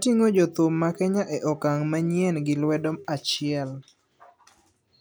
tingo jo thum ma Kenya e okang manyien gi lwedo achiel